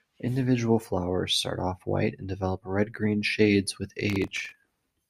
Individual flowers start off white and develop red-green shades with age.